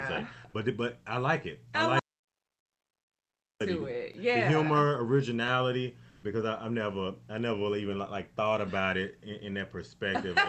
say, but but I like it. I, I originality. Yeah, the humor, originality. Because I, have never, I never even like thought about it in, in that perspective.